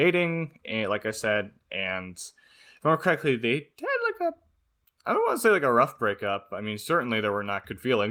dating, and like I said, and if I remember correctly, they had like a I don't want to say like a rough breakup. I mean, certainly there were not good feelings